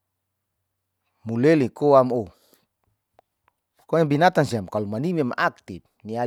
mulele koam oh pokolo bintam siam klo manimyam aktip nialis